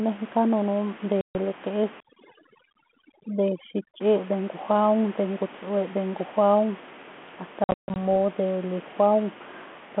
nejeiñ kauk nunu de lo ke es de xichi'i de ngujuaung de nguts'ue de ngujuaung hasta bumu de li juaung